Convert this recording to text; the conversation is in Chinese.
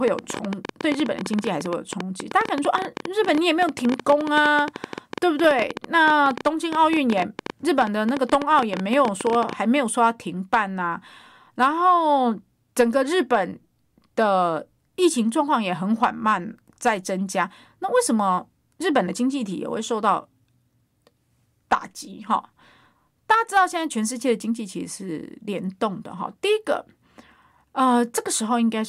会有冲，对日本的经济还是会有冲击。大家可能说啊，日本你也没有停工啊。对不对？那东京奥运也，日本的那个冬奥也没有说还没有说停办呢。然后整个日本的疫情状况也很缓慢在增加。那为什么日本的经济体也会受到打击？哈，大家知道现在全世界的经济其实是联动的哈。第一个，呃，这个时候应该